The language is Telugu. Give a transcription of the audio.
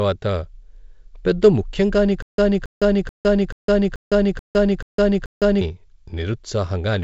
తర్వాత పెద్ద ముఖ్యం కాని విని నిరుత్సాహంగా